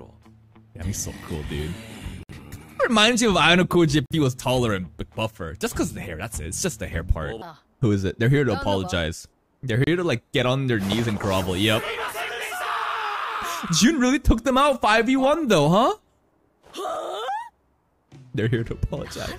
Yeah, he's so cool, dude. Reminds you of Ayanokoji if he was taller and buffer. Just because the hair, that's it. It's just the hair part. Ah. Who is it? They're here to apologize. They're here to like get on their knees and grovel. Yep. Jun really took them out 5v1 though, huh? They're here to apologize.